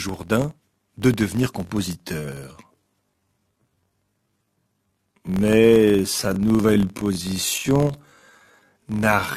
Jourdain, de devenir compositeur. Mais sa nouvelle position n'a